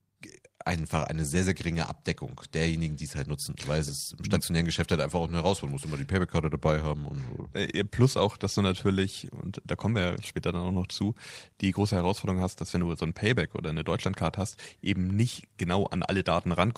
einfach eine sehr, sehr geringe Abdeckung derjenigen, die es halt nutzen, weil es im stationären Geschäft halt einfach auch eine Herausforderung muss, immer die Payback-Karte dabei haben. Und äh, Plus auch, dass du natürlich, und da kommen wir ja später dann auch noch zu, die große Herausforderung hast, dass wenn du so ein Payback oder eine Deutschlandkarte hast, eben nicht genau an alle Daten